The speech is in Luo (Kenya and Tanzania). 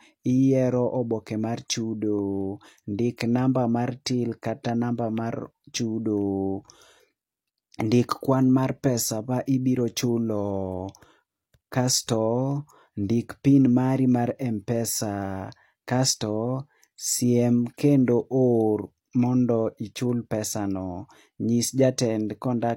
iyiero oboke mar chudo. Ndik namba mar till kata namba mar chudo. Ndik kwan mar pesa ma ibirochulo. Kasto, ndik PIN mari mar Mpesa, kasto, siem kendo or mondo ichul pesa no. Nyis jatend kondakta